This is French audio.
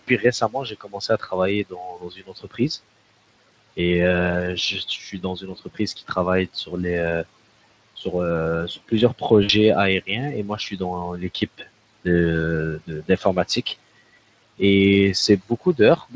depuis récemment, j'ai commencé à travailler dans, dans une entreprise et euh, je, je suis dans une entreprise qui travaille sur les euh, sur euh, sur plusieurs projets aériens et moi, je suis dans l'équipe de, de- d'informatique et c'est beaucoup d'heures,